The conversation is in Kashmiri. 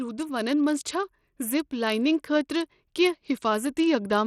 روٗدٕ ونن منٛز چھا زپ لائننگ خٲطرٕ کینٛہہ حفٲظتی اقدامات؟